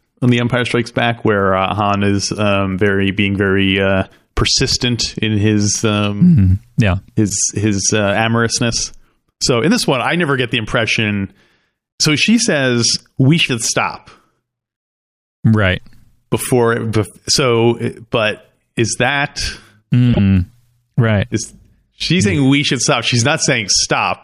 on The Empire Strikes Back, where uh, Han is um, very being very uh, persistent in his um, mm-hmm. yeah his his uh, amorousness. So in this one, I never get the impression. So she says we should stop, right? Before, so, but is that mm, right? Is She's saying we should stop. She's not saying stop